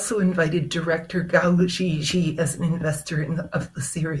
also invited director Gao Xixi as an investor of the series.